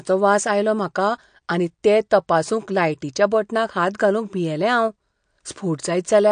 वास आयलो म्हाका आनी तें तपासूंक लायटीच्या बटनाक हात घालूंक भियेलें हांव. स्फोट जायत जाल्यार!